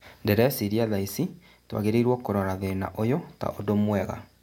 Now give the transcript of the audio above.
" Ndĩreciria thaici tũagĩrĩirwo kũrora thĩna ũyũ ta ũndũ mwega.